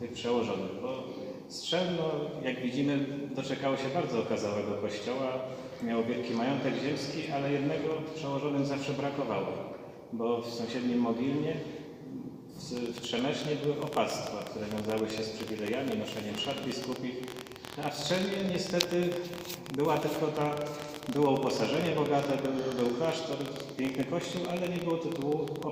tych przełożonych, bo Strzelno, jak widzimy, doczekało się bardzo okazałego kościoła, miało wielki majątek ziemski, ale jednego przełożonym zawsze brakowało, bo w sąsiednim Mogilnie, w, w Trzemesznie były opactwa, które wiązały się z przywilejami, noszeniem szat biskupich, no, a w Strzelnie niestety była tylko ta, było uposażenie bogate, był, był klasztor, piękny kościół, ale nie było tytułu opata.